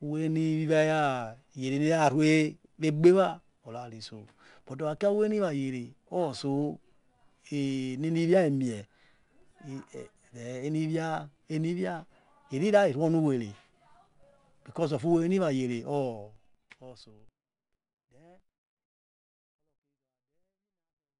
uwere niwiwa erayere nerarue wegbewa orariso but okhia kehwereniwa yere otso eh neniwie emie eh ne eniwina eniwina eriraruonuwere because of uwereniwayere or or so then ora okiritsi ora then